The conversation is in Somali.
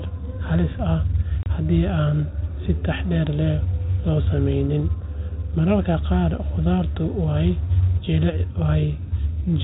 halis ah haddii aan si taxaddar leh loo samaynin. Mararka qaar khudaartu waa